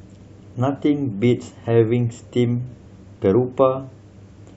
nothing beats having steamed garoupa